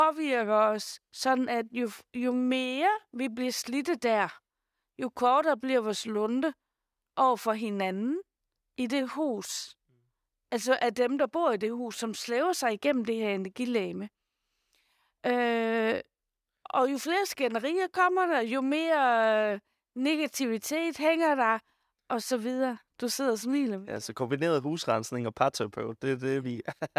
påvirker os, sådan at jo, jo mere vi bliver slidte der, jo kortere bliver vores lunde over for hinanden i det hus. Altså af dem, der bor i det hus, som slæver sig igennem det her energilame. Øh, og jo flere skænderier kommer der, jo mere øh, negativitet hænger der, og så videre. Du sidder og smiler. Altså kombineret husrensning og parterapeut, det er det, vi...